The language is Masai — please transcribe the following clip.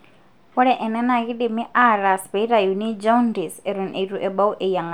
ore ena na kindimi ataas peitayuni jaundice eton etu ebau eyiangare